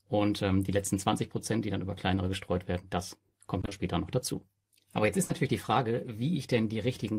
und ähm, die letzten 20%, die dann über kleinere gestreut werden, das kommt dann später noch dazu. Aber jetzt ist natürlich die Frage, wie ich denn die richtigen